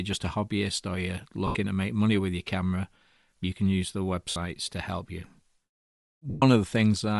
just a hobbyist or you're looking to make money with your camera, you can use the websites to help you. One of the things